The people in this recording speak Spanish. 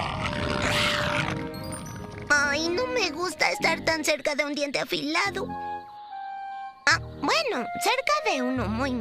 Ay, no me gusta estar tan cerca de un diente afilado. Ah, bueno, cerca de uno muy